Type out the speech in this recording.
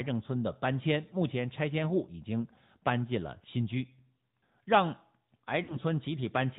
症村的搬迁。目前，拆迁户已经搬进了新居，让癌村集体搬